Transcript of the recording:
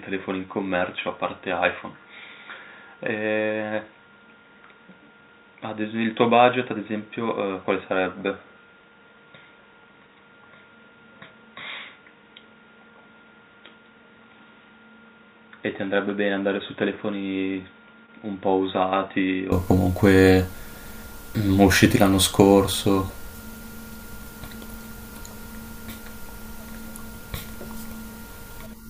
telefoni in commercio, a parte iPhone. E, ad es- il tuo budget, ad esempio, eh, quale sarebbe? E ti andrebbe bene andare su telefoni un po' usati o comunque mm, usciti l'anno scorso?